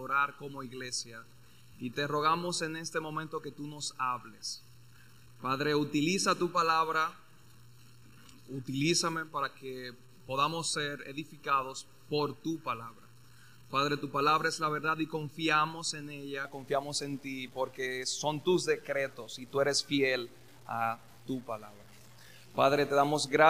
adorar como iglesia. Y te rogamos en este momento que tú nos hables. Padre, utiliza tu palabra, utilízame para que podamos ser edificados por tu palabra. Padre, tu palabra es la verdad y confiamos en ella, confiamos en ti, porque son tus decretos y tú eres fiel a tu palabra. Padre, te damos